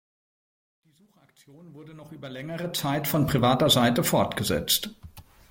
Die Suchaktion wurde noch über längere Zeit von privater Seite fortgesetzt.